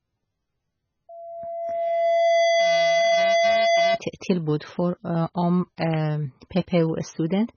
Jeg har blitt tilbud for om PPU-student.